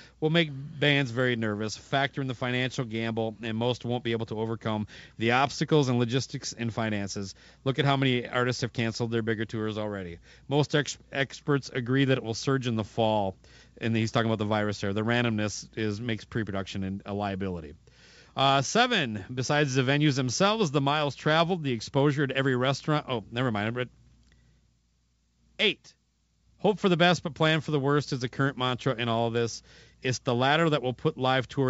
will make bands very nervous, factor in the financial gamble, and most won't be able to overcome the obstacles and logistics and finances. Look at how many artists have canceled their bigger tours already. Most ex- experts agree that it will surge in the fall. And he's talking about the virus there. The randomness is makes pre production a liability. Uh, seven, besides the venues themselves, the miles traveled, the exposure at every restaurant. Oh, never mind. But eight, hope for the best but plan for the worst is the current mantra in all of this. It's the latter that will put live touring